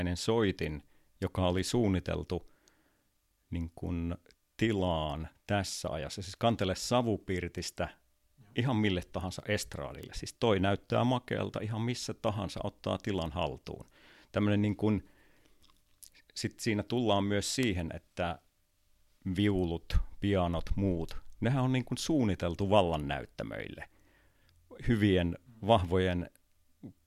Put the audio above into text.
soitin, joka oli suunniteltu niin kuin tilaan tässä ajassa. Siis kantele savupirtistä ihan mille tahansa estraalille, Siis toi näyttää makealta ihan missä tahansa, ottaa tilan haltuun. Tämmöinen niin kuin, sitten siinä tullaan myös siihen, että viulut, pianot, muut, nehän on niin kuin suunniteltu vallan näyttämöille. Hyvien, vahvojen